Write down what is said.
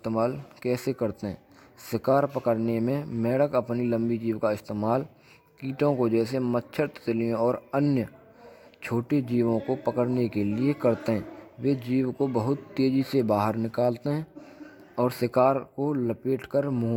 istemaamal kaise karate hain. Shikaar pakadane mein apni laambe jiv ka istamaal. Keeto ko jaise machchhar, titliyon aur any chhote jeevon ko pakadane ke lie karat hain. Ve jeev ko bahut tejee se baahar nikaalate hain. Aur shikaar ko lapetakar muh